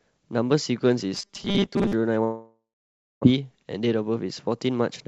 number sequence is T two zero nine one P and date of birth is fourteen March